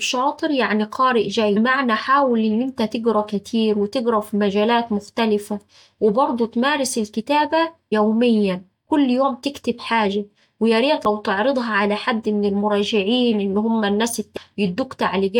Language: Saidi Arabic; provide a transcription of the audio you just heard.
شاطر يعني قارئ جيد بمعنى حاول إن إنت تقرا كتير وتقرا في مجالات مختلفة وبرضه تمارس الكتابة يوميًا كل يوم تكتب حاجة وياريت لو تعرضها على حد من المراجعين اللي هما الناس يدوك تعليقات